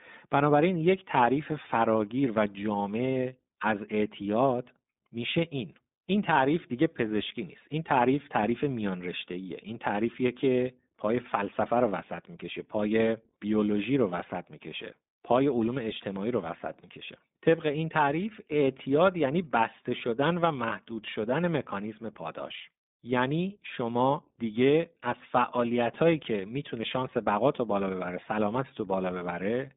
بنابراین یک تعریف فراگیر و جامع از اعتیاد میشه این این تعریف دیگه پزشکی نیست این تعریف تعریف میان ایه. این تعریفیه که پای فلسفه رو وسط میکشه پای بیولوژی رو وسط میکشه پای علوم اجتماعی رو وسط میکشه طبق این تعریف اعتیاد یعنی بسته شدن و محدود شدن مکانیزم پاداش یعنی شما دیگه از فعالیت هایی که میتونه شانس بقا تو بالا ببره سلامت تو بالا ببره